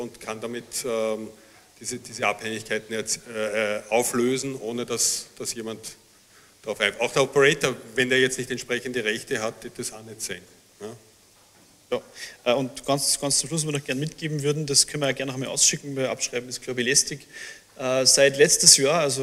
und kann damit ähm, diese, diese Abhängigkeiten jetzt äh, äh auflösen, ohne dass, dass jemand darauf einfällt. Auch der Operator, wenn der jetzt nicht entsprechende Rechte hat, wird das auch nicht sehen. Ja? Ja, äh, und ganz, ganz zum Schluss, was wir noch gerne mitgeben würden, das können wir ja gerne noch einmal ausschicken, weil Abschreiben ist, glaube ich, lästig. Äh, seit letztes Jahr, also